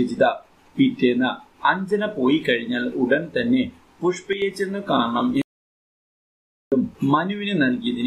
രജിത പിറ്റേന്ന് അഞ്ജന പോയി കഴിഞ്ഞാൽ ഉടൻ തന്നെ പുഷ്പയെ ചെന്ന് കാണണം വീണ്ടും മനുവിന് നൽകിയതിനെ